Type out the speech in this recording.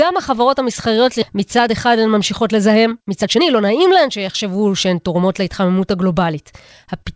גם החברות המסחריות מצד אחד הן ממשיכות לזהם, מצד שני לא נעים להן שיחשבו שהן תורמות להתחממות הגלובלית.